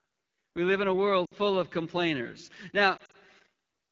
We live in a world full of complainers. Now,